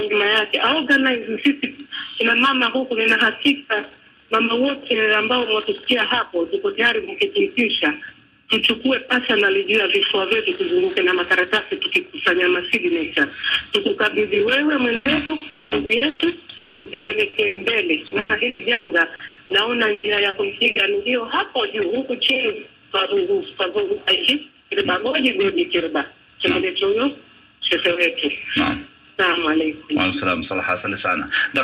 nyuma yake, organize sisi ina mama huku. Nina hakika mama wote ambao mwatusikia hapo, tuko tayari mkipitisha tuchukue personal juu ya vifua vyetu, tuzunguke na makaratasi tukikusanya masignature, tukukabidhi wewe mwenzetu, ndugu yetu, utupelekee mbele, maana hili janga naona njia ya kumpiga ndio hapo juu, huku chini pazunguka kilima moja Naam. Wa Asante sana. Nataka